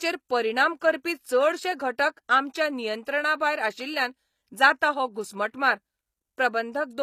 परिणाम करपी चडशे घटक आमच्या नियंत्रणाभायर आशिल्ल्यान जाता हो घुसमटमार. प्रबंधक